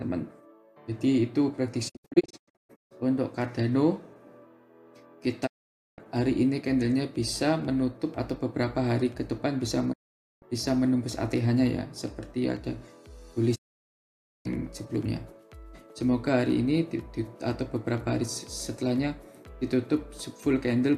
teman-teman jadi itu prediksi bullish untuk Cardano kita hari ini candlenya bisa menutup atau beberapa hari ke depan bisa men bisa menembus ATH-nya ya seperti ada bullish yang sebelumnya semoga hari ini atau beberapa hari setelahnya ditutup full candle